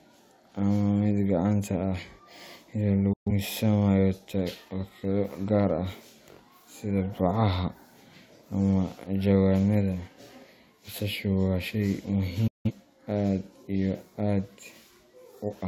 mid gacanta ah, iyadoo lagu miisaamayo baakado gaar ah sida bacaha ama jawaanada. Basasha waa sheey muhim aad iyo aad u